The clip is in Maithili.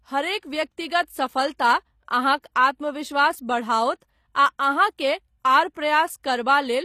हरेक व्यक्तिगत सफलता अहाँक आत्मविश्वास बढ़ाओत आ अहाँकेँ आर प्रयास करबा लेल